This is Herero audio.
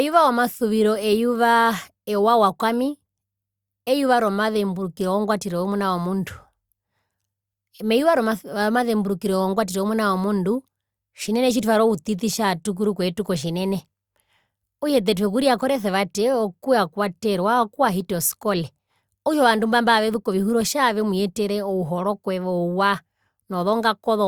womasuviro eyuva rongwatero yomuna womundu meyuva romasu romazemburukiro wongwatero yomuna womundu tjinene tjitwari outititjatukuru koyetu kotjinene okutja ete twekurira koresevate okuwakwaterwa okuwahita oskole okutja ovandu mba mbaavezu kotjihuro otjavemuyetere ouhorokokweva ouwa nozongaku